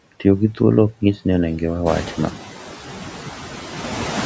Tiyo gi thuolo ok nyis ni onego iwe wachno